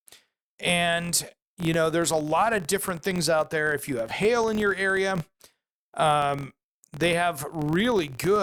And you know, there's a lot of different things out there. If you have hail in your area, um, they have really good